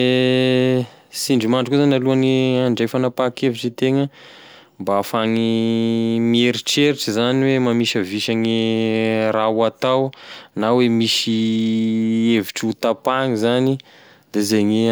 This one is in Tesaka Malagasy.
sindrimandry koa zany alohane andray fanapahankevitry itegna mba ahafahany mieritreritry zany hoe mamisavisa gne raha ho atao na hoe misy hevitry hotapahany zany, da zay gne